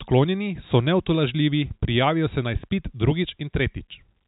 odklonjeni, so neutolažljivi, prijavijo se na izpit drugič in tretjič.